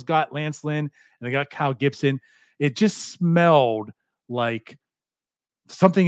got Lance Lynn and they got Kyle Gibson, it just smelled like something